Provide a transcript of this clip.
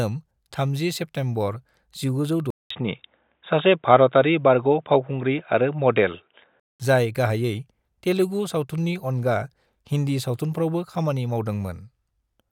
30 September 1967) सासे भारतारि बारग' फावखुंग्रि आरो मडेल, जाय गाहायै तेलुगु सावथुननि अनगा हिन्दी सावथुनफ्रावबो खामानि मावदोंमोन।